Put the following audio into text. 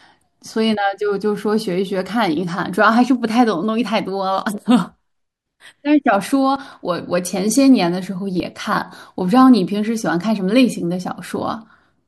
所以呢，就就说学一学，看一看，主要还是不太懂的东西太多了。但是小说，我我前些年的时候也看，我不知道你平时喜欢看什么类型的小说